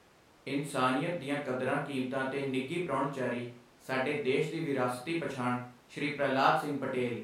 ਇਨਸਾਨੀਅਤ ਦੀਆਂ ਕਦਰਾਂ ਕੀਮਤਾਂ ਤੇ ਨਿੱਘੀ ਪ੍ਰਾਹੁਣਚਾਰੀ ਸਾਡੇ ਦੇਸ਼ ਦੀ ਵਿਰਾਸਤੀ ਪਛਾਣ ਸ਼੍ਰੀ ਪ੍ਰਹਲਾਦ ਸਿੰਘ ਪਟੇਲ